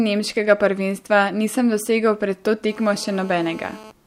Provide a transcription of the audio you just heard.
nemškega prvenstva nisem dosegel pred to tekmo še nobenega.